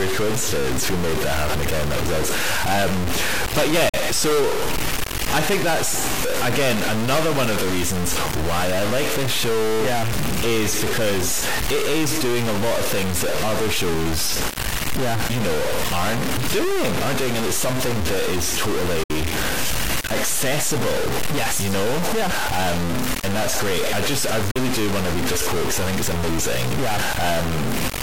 weird coincidence. We made that happen again. That was us. Um, but yeah, so I think that's again another one of the reasons why I like this show. Yeah, is because it is doing a lot of things that other shows. Yeah, you know, aren't doing, aren't doing, and it's something that is totally accessible. Yes. You know? Yeah. Um, and that's great. I just, I really do want to read this quote because I think it's amazing. Yeah. Um,